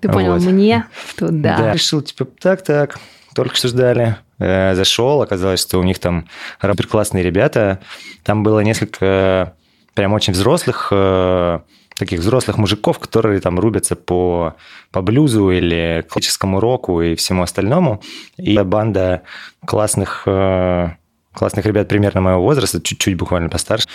Ты понял, вот. мне туда. Да, решил, типа, так-так, только обсуждали. Э, зашел, оказалось, что у них там работают суперклассные ребята. Там было несколько э, прям очень взрослых э, таких взрослых мужиков, которые там рубятся по, по блюзу или классическому року и всему остальному. И банда классных э, классных ребят примерно моего возраста, чуть-чуть буквально постарше,